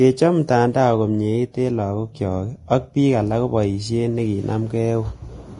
Kechob mtandao komyeiit eng' lagook chok ak piik alak ko paisyet nekinamegei eun.